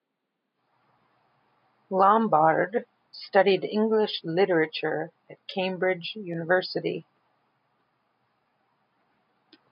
Lombard studied English literature at Cambridge University.